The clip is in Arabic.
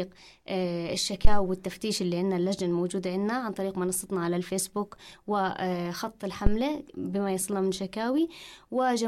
الشكاوى والتفتيش اللي عندنا اللجنة الموجودة عندنا عن طريق منصتنا على الفيسبوك وخط الحملة بما يصلنا من شكاوي